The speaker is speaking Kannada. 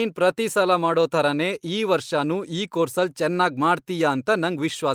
ನೀನ್ ಪ್ರತೀಸಲ ಮಾಡೋ ಥರನೇ ಈ ವರ್ಷನೂ ಈ ಕೋರ್ಸಲ್ಲ್ ಚೆನ್ನಾಗ್ ಮಾಡ್ತೀಯ ಅಂತ ನಂಗ್ ವಿಶ್ವಾಸ